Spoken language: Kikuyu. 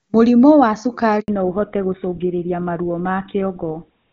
Mũrimũ wa cukari noũhote gũcũngĩrĩrĩa maruo ma kĩongo